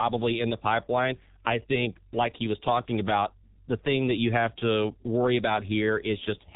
probably in the pipeline. I think, like he was talking about, the thing that you have to worry about here is just